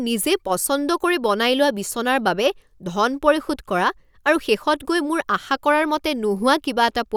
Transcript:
নিজে পচন্দ কৰি বনাই লোৱা বিছনাৰ বাবে ধন পৰিশোধ কৰা আৰু শেষত গৈ মোৰ আশা কৰাৰ মতে নোহোৱা কিবা এটা